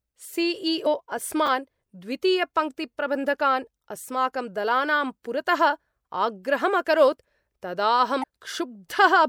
C E अस्मान्, द्वितीयपङ्क्तिप्रबन्धकान्, अस्माकं दलानां पुरतः आग्रहम् अकरोत् तदाहं क्षुब्धः